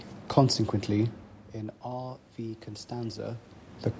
Consequently, in "R v Constanza", the